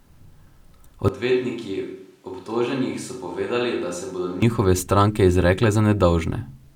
Odvetniki obtoženih so povedali, da se bodo njihove stranke izrekle za nedolžne.